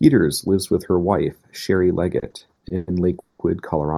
Peters lives with her wife, Sherri Leggett, in Lakewood, Colorado.